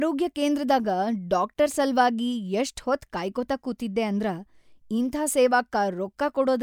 ಆರೋಗ್ಯ ಕೇಂದ್ರದಾಗ ಡಾಕ್ಟರ್‌ ಸಲ್ವಾಗಿ ಯಷ್ಟಹೊತ್‌ ಕಾಯ್ಕೋತ ಕೂತಿದ್ದೆ ಅಂದ್ರ ಇಂಥಾ ಸೇವಾಕ್ಕ ರೊಕ್ಕಾ ಕೊಡದ್ರಾಗ್